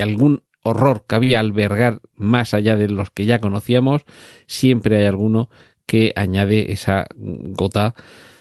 algún horror cabía albergar más allá de los que ya conocíamos, siempre hay alguno que añade esa gota